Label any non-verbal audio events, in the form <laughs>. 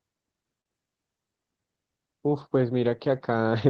Uf, pues mira que acá <laughs> en